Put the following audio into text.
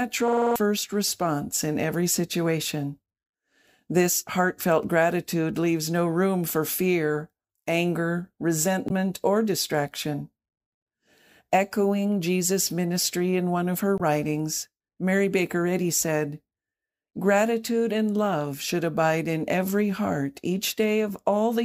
natural first response in every situation. This heartfelt gratitude leaves no room for fear, anger, resentment, or distraction. Echoing Jesus' ministry in one of her writings, Mary Baker Eddy said, Gratitude and love should abide in every heart each day of all the